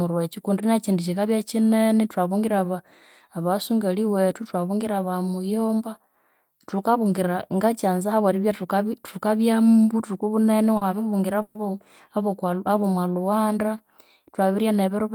ekyu kundi nekyindi kyikakyinene ithwabungira aba sungali wethu iwabungira aba muyomba, thukabungira ngakyanza habweribya thukabyamu buthuku bunene iwabibungira abomolhughanda. Twabirya nebiru